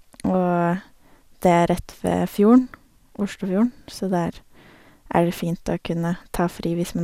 Og det er rett ved fjorden Oslofjorden, så der er det fint å kunne ta fri hvis man